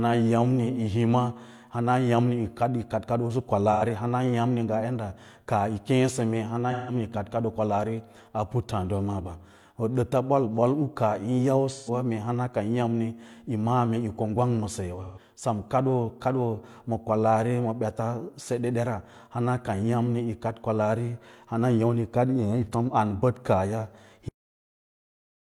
hanayâmni yo hima hanaya’mni yi kad kad ꞌusu kwalaari hanaya’mni ngaa yaɗda kaah yi keẽsə hanayəmni yi kaɗ kadoo kwalaari a puttǎǎdiwa maa ɓa ma ɗəta ɓol-ɓol u kaah yin yausəwa mee hana ka ndə ya’mni yi ma’â mee yi ko gwang ma sayewa sem kadoo kaɗoo kwalaari ma ɓetawa seɗera, hana kan ya’mni yo kaɗ kwalaari, hanaya’mni yi kaɗ eẽ yi tom an bəɗ kaahya